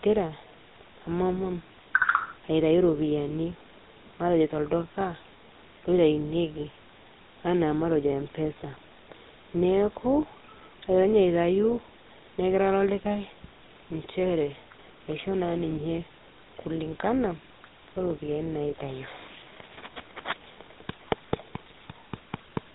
egira emom aitai ropiyani matojo tolduka eitainyeki ana matejo empesa neaku etony aitayu negiraa ilo likai nchere aisho naa ninyee kulingana oropiyanii naitayu.